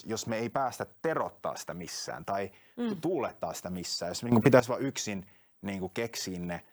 jos me ei päästä terottaa sitä missään tai mm. tuulettaa sitä missään, jos niin kuin pitäisi vain yksin niin kuin keksiä ne